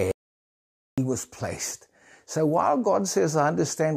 where he was placed. So while God says, I understand